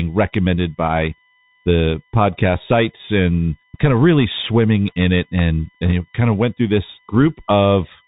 recommended by the podcast sites and kind of really swimming in it and, and kind of went through this group of